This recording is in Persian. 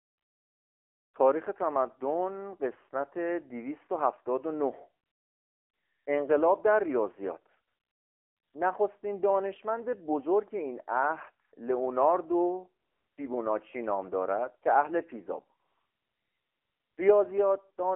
تاریخ تمدن قسمت 279 انقلاب در ریاضیات نخستین دانشمند بزرگ این عهد لئوناردو فیبوناچی نام دارد که اهل پیزا بود ریاضیات